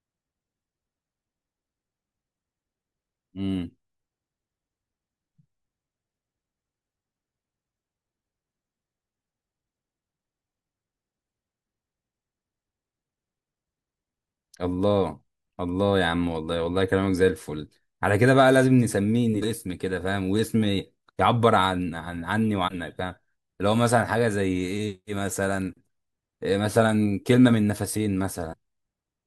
امم الله الله يا عم والله والله كلامك زي الفل على كده بقى لازم نسميه نديله اسم كده فاهم واسم يعبر عن عن عني وعنك فاهم لو مثلا حاجه زي ايه مثلا إيه مثلا كلمه من نفسين مثلا